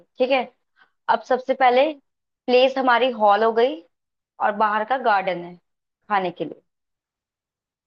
है ठीक है अब सबसे पहले प्लेस हमारी हॉल हो गई और बाहर का गार्डन है खाने के लिए